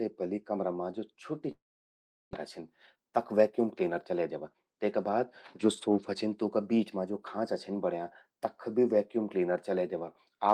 पलि कमरा मां ज्वो छ्वोटा-छ्वोटा किनारा छिन, तख वैक्यूम क्लीनर चलै द्यवा। तेका बाद ज्वो सोफा छिन, तूंका बीच मां ज्वो खांचा छिन बण्यां, तख भि वैक्यूम क्लीनर चलै द्यवा।